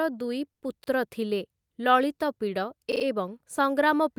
ଦୁଇ ପୁତ୍ର ଥିଲେ, ଲଳିତପିଡ଼ ଏବଂ ସଂଗ୍ରାମପିଡ଼